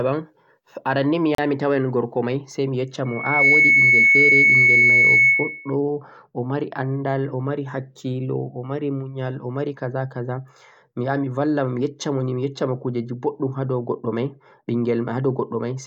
arn ni mi waawan mi tawa gorko may, say mi yecca mo ah woodi ɓinngel feere, ɓinngel may o boɗɗo, o mari anndal, o mari hakkiilo, o mari muyal, o mari 'kaza' 'kaza' mi yaha mi balla, mo, mi yecca mo ni, mi yecca mo kuujeeeji boɗɗum ha dow goɗɗo may, mi